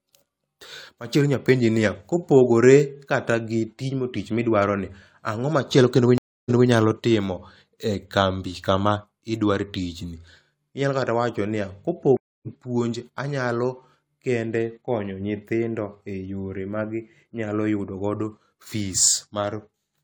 Machielo inyalo penji niya - kopogore kata gi timo tich midwaro ni, ang'o machielo kendo minyalo timo e kambi kama idware tich ni? Inyalo kata wacho niya, kopogore puonj anyalo kendekonyo nyithindo e yore maginyalo yudogodo fees mar